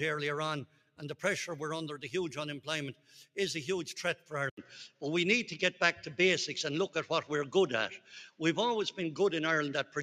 earlier on and the pressure we're under, the huge unemployment, is a huge threat for Ireland. But we need to get back to basics and look at what we're good at. We've always been good in Ireland at